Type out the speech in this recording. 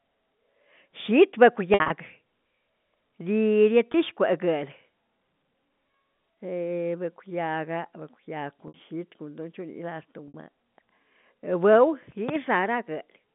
llitbeꞌ-llit bekwꞌ yag dii- diitish kwagꞌgalə, bekwꞌ yagaꞌ bekwꞌ yag kushitkw locholilallꞌ tomaꞌa eweewꞌ ixaragꞌə.